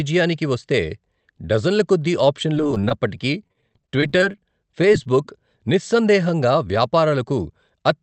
విజయానికి వస్తే డజన్ల కొద్దీ ఆప్షన్లు ఉన్నప్పటికీ, ట్విట్టర్, ఫేస్బుక్ నిస్సందేహంగా వ్యాపారాలకు